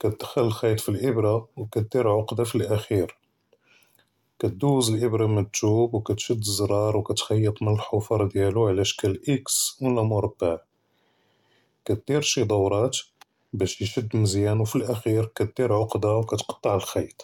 כתדח'ל אלכִּיט פלאִברא וכּדיר עקּדה פלאכאכִּיר, כדוז אלאִברא מתוב וכּתשד זראר וכּתכּ'יט מאלחפר דיאלו עאשכּל איקס ולא מרבּע, כּדיר שי דורות באש תּשד מזיאן, ופלאכאכִּיר כּדיר עקּדה כּתקטע לכִּיט.